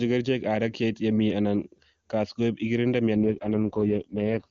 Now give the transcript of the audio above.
kericheek areek yeit yemi/Gaa sikobiit igirinde mianwek anan ko meet.